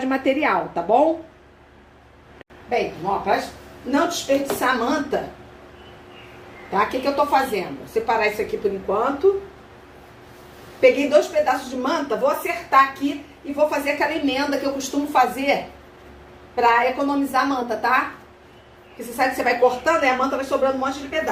de material, tá bom? Bem, ó, pra não desperdiçar a manta, tá? O que, que eu tô fazendo? Vou separar isso aqui por enquanto. Peguei dois pedaços de manta, vou acertar aqui e vou fazer aquela emenda que eu costumo fazer pra economizar a manta, tá? Porque você sabe que você vai cortando e a manta vai sobrando um monte de pedaço.